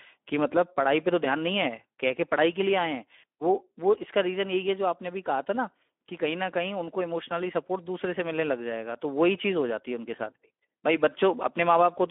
कि मतलब पढ़ाई पे तो ध्यान नहीं है कह के पढ़ाई के लिए आए हैं वो वो इसका रीजन यही है जो आपने अभी कहा था ना कि कहीं ना कहीं उनको इमोशनली सपोर्ट दूसरे से मिलने लग जाएगा तो वही चीज हो जाती है उनके साथ भी भाई बच्चों अपने माँ बाप को तो